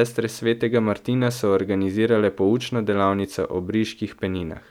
Sestre Svetega Martina so organizirale poučno delavnico o briških peninah.